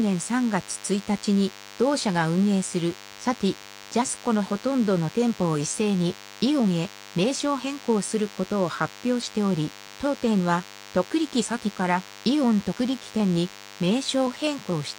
年3月1日に同社が運営するサティ、ジャスコのほとんどの店舗を一斉にイオンへ名称変更することを発表しており、当店は、特力先からイオン特力店に名称変更し